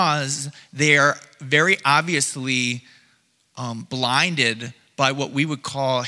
because they are very obviously um, blinded by what we would call